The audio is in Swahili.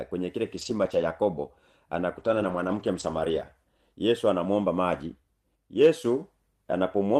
kwenye kile kisima cha Yakobo anakutana na mwanamke Msamaria. Yesu anamwomba maji. Yesu anapomwomba